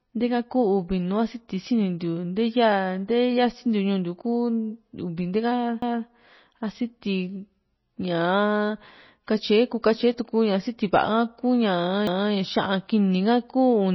nteeka kuu uvi nùù asiti sinintiu nteya ntee yasintiu ñuu ntiu kuu uvi nte´ka asiti ñaa katye ku katye ku ña asiti va´a kuña xa´an kini ka kuu